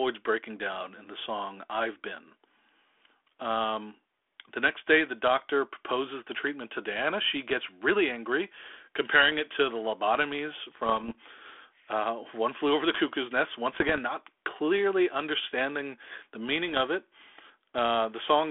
avoids breaking down in the song "I've Been." Um, the next day, the doctor proposes the treatment to Diana. She gets really angry, comparing it to the lobotomies from uh, one flew over the cuckoo's nest. Once again, not clearly understanding the meaning of it. Uh, the song